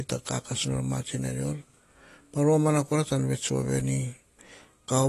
kita kakas nor a ma tsina rior romana tsam vets voa veni. Kaavo